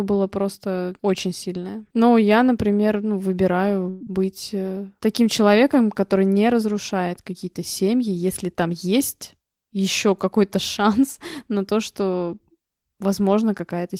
было просто очень сильное. Но я, например, ну, выбираю быть э, таким человеком, который не разрушает какие-то семьи, если там есть еще какой-то шанс на то, что возможно, какая-то